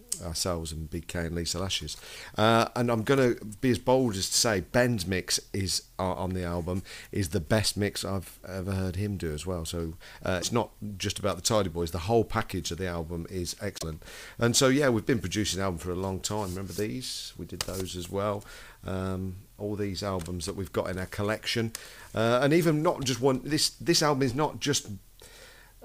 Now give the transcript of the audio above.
ourselves and BK and Lisa Lashes. Uh, and I'm going to be as bold as to say Ben's mix is uh, on the album is the best mix I've ever heard him do as well. So uh, it's not just about the Tidy Boys. The whole package of the album is excellent. And so yeah, we've been producing the album for a long time. Remember these? We did those as well. Um, all these albums that we've got in our collection, uh, and even not just one. This this album is not just